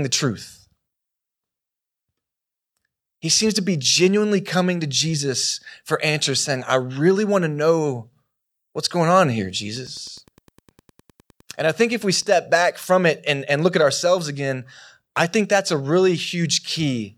the truth. He seems to be genuinely coming to Jesus for answers, saying, I really want to know what's going on here, Jesus. And I think if we step back from it and, and look at ourselves again, I think that's a really huge key